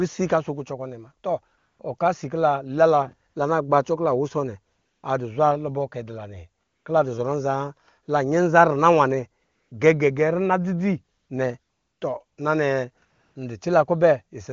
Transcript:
risi kɔ aso kucɔ kɔ nɛ mana tɔ ɔka si kɔ la na la kɔ la na gbakucɔ kɔ la dɔ wusɔ nɛ, adɔzwa lubɔ kɛ dɔ la nɛ kɔ la dɔ zɔrɔ nza la dɔ nyɛ nza rina nwa nɛ nɛ gɛ gɛ gɛ rina dzi dzi tɔ na nɛ ndɔ ci la kubisisa